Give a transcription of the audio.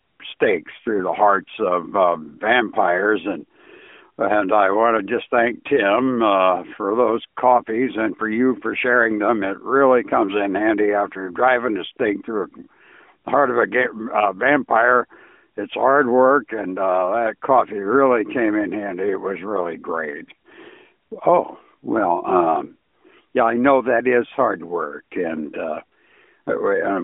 stakes through the hearts of uh, vampires and and I want to just thank Tim uh, for those coffees and for you for sharing them. It really comes in handy after driving a stake through the heart of a uh, vampire. It's hard work, and uh, that coffee really came in handy. It was really great. Oh, well, um, yeah, I know that is hard work. And uh, uh I'm